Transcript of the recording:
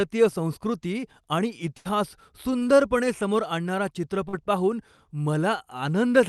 भारतीय संस्कृती आणि इतिहास सुंदरपणे समोर आणणारा चित्रपट पाहून मला आनंद